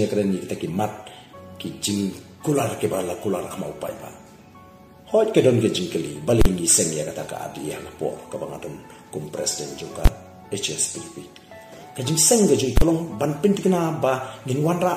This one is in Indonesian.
kren ni taki mat ki jing kular ke bala kular pai ba, hoj ke don ke jing kali balingi sengi ya kata ka adi ya po ka bangatun kum presiden juga HSPP ka jing seng ga jui ban pint kina ba gin wan ra